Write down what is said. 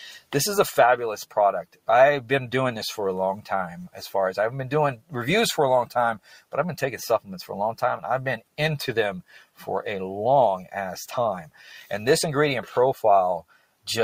this is a fabulous product. I've been doing this for a long time as far as I've been doing reviews for a long time, but I've been taking supplements for a long time and I've been into them for a long ass time. And this ingredient profile